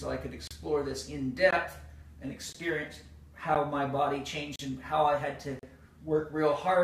so I could explore this in depth and experience how my body changed and how I had to work real hard